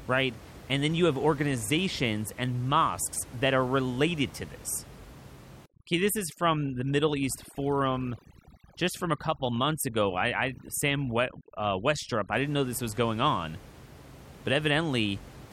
Right? And then you have organizations and mosques that are related to this. Okay, this is from the Middle East Forum just from a couple months ago. I, I Sam Westrop, uh, Westrup, I didn't know this was going on, but evidently